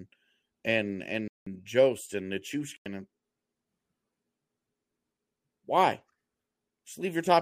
and and Jost and Nichushkin. And... Why? Just leave your top